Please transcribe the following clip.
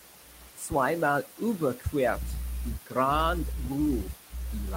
Zweimal überquert die "Grande Rue" die